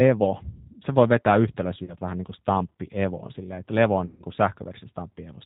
Levo se voi vetää yhtälösviot vähän niin kuin Stamppi Evoon, silleen, että Levo on kuin sähköversio Stamppi Evosta.